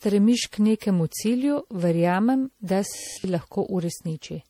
stremiš k nekemu cilju, verjamem, da se ti lahko uresniči.